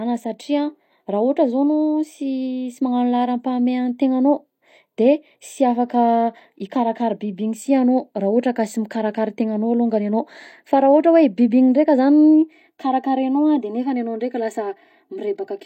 satria, raha ohatra zao anao sy magnano laharam-pahamehana tegnanao de sy afaka hikarakara biby igny si anao raha ohatra ka sy mikarakara tegnanao longany anao fa raha ohatra hoe i biby igny ndraika zany karakaraina de nefany anao ndraika lasa mirebaka